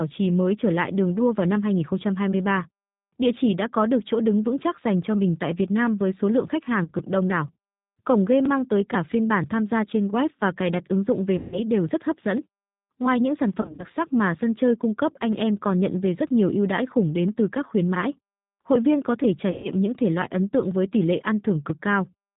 trì mới trở lại đường đua vào năm 2023. Địa chỉ đã có được chỗ đứng vững chắc dành cho mình tại Việt Nam với số lượng khách hàng cực đông đảo. Cổng game mang tới cả phiên bản tham gia trên web và cài đặt ứng dụng về đều rất hấp dẫn. Ngoài những sản phẩm đặc sắc mà sân chơi cung cấp, anh em còn nhận về rất nhiều ưu đãi khủng đến từ các khuyến mãi. Hội viên có thể trải nghiệm những thể loại ấn tượng với tỷ lệ ăn thưởng cực cao.